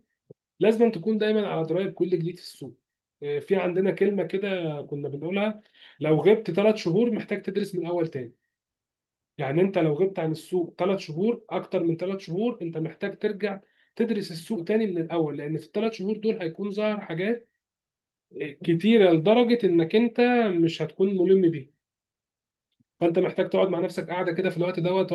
لازم تكون دايما على درايه بكل جديد في السوق آه، في عندنا كلمه كده كنا بنقولها لو غبت ثلاث شهور محتاج تدرس من الاول تاني يعني انت لو غبت عن السوق ثلاث شهور اكتر من ثلاث شهور انت محتاج ترجع تدرس السوق تاني من الاول لان في الثلاث شهور دول هيكون ظهر حاجات كتيره لدرجه انك انت مش هتكون ملم بيها فانت محتاج تقعد مع نفسك قاعده كده في الوقت دوت